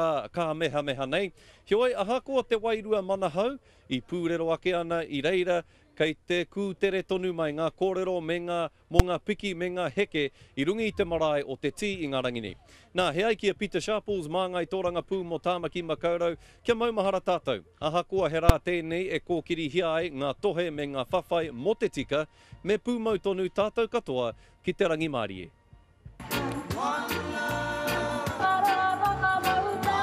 kā meha meha nei. Hioi, ahakoa te wairua mana hau, i pūrero ake ana, i reira, kei te kū tere tonu mai ngā kōrero me ngā monga piki me ngā heke i rungi i te marae o te tī i ngā rangini. Nā, he ai kia Peter Sharples, mā ngai tōranga pū mo Tāmaki Makaurau, kia maumahara tātou. Aha kua he rā tēnei e kōkiri hia ai ngā tohe me ngā whawhai mo te tika me pūmau tonu tātou katoa ki te rangi mārie.